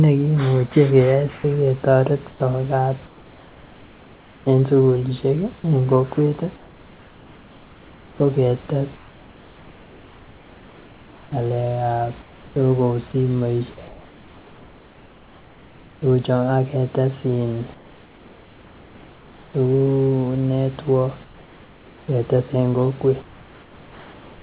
nekimuche keyai siketoret sokat en sukulisiek en kokwet ko ketes ngalekab tos kou simoisiek ak ketes tuguk kou network ketes en kokwet